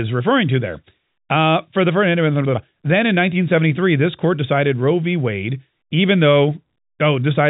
referring to there. Uh, for the first, then in 1973, this court decided Roe v. Wade, even though oh, decided